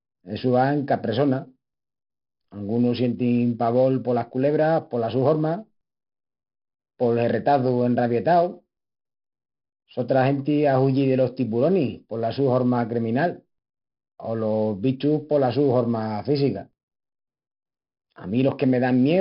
Essu va en ca pressona, angunus sientin pavol polas culebras pola su horma, pol herretazu enravietau... Sotra genti ahuyi delos tiburonis pola su horma creminal o los bichus pola su horma físìca. A mí los que me dan